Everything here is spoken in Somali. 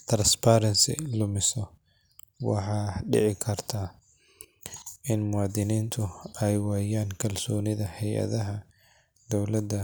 transparency lumiso, waxaa dhici karta in muwaadiniintu ay waayaan kalsoonida hay'adaha dowladda